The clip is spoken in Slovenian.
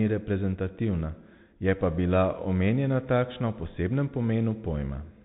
reprezentativna, je pa bila omenjena takšna v posebnem pomenu pojma.